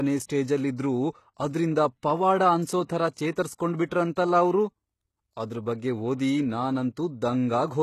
ಸ್ಟೇಜಲ್ಲಿದ್ರೂ ಅದ್ರಿಂದ ಪವಾಡ ಅನ್ಸೋ ಥರ ಚೇತರ್ಸ್ಕೊಂಡ್ಬಿಟ್ರಂತಲ ಅವ್ರು, ಅದ್ರ್ ಬಗ್ಗೆ ಓದಿ ನಾನಂತೂ ದಂಗಾಗ್ಹೋದೆ.